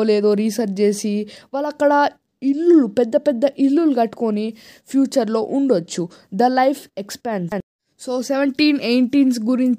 లేదో రీసెర్చ్ చేసి వాళ్ళు అక్కడ ఇల్లులు పెద్ద పెద్ద ఇల్లులు కట్టుకొని ఫ్యూచర్లో ఉండొచ్చు the life expand so seventeen eighteens గురించి